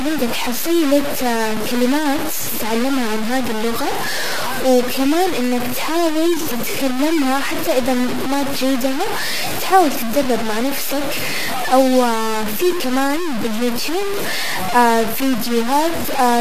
عندك حصيلة كلمات تتعلمها عن هذي اللغة، وكمان انك تحاول تتكلمها، حتى اذا ما تجيدها تحاول تتدرب مع نفسك او في كمان باليوتيوب فيديوهات